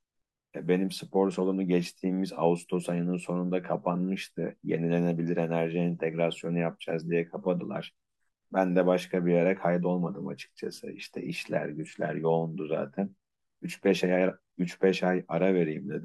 E, Benim spor salonu geçtiğimiz Ağustos ayının sonunda kapanmıştı. Yenilenebilir enerji entegrasyonu yapacağız diye kapadılar. Ben de başka bir yere kaydolmadım açıkçası. İşte işler güçler yoğundu zaten. üç beş ay, üç beş ay ara vereyim